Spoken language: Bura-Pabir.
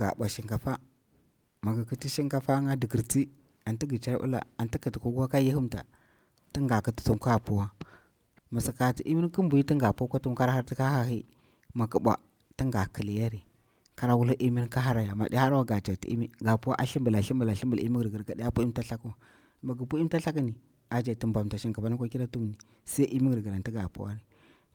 ga ɓwa shinkafa, mig kiti shinkafanga dikir tsi, anti gi carbila anti gi kiti kukwa ka yihimta tin ga kiti tuhum ka puwa, mi sakati imin kin mbwiy tin ga pow kwa tuhum kara harti ka hahi mi ƙi ɓwa tin ga kiliyari kara wulhi imin ka haraya mi ɗi harawa ga jakti imi ga pu a thlimbila a thlimbila a thlimbil imi girgir gadiya pu imi tam thaku wa mi gi pu imi tamthakuni ajakti bamta shinkafani kwa kira tuhumni sai imi girgir anti ga puwari,